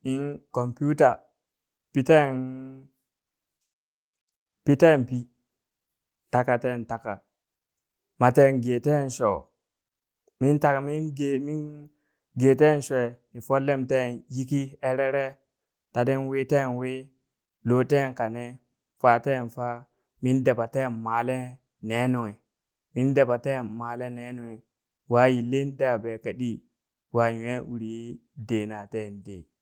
in computa piten piten pi taka ten taka maten geten sho min taka min ge min geten shwe ni follem te yiki erere tatin witen wi loten kane faten fa min dabaten male ne nunghi dabaten male ne nunghi wa yillin da ɓekeɗi wa nwe uri yi denaten de.